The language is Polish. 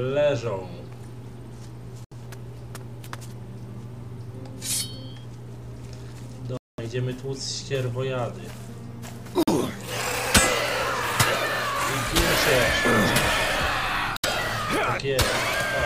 leżą. Dobra, idziemy tłuc ścierwojady. Widzimy się. Tak jest.